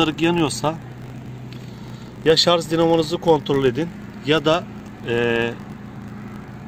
kızarık yanıyorsa ya şarj dinamonuzu kontrol edin ya da e,